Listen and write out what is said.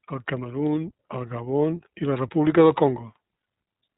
el Camerun, el Gabon i la República del Congo.